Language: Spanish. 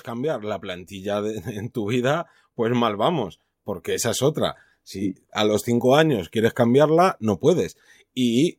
cambiar la plantilla en tu vida, pues mal vamos, porque esa es otra. Si a los cinco años quieres cambiarla, no puedes. Y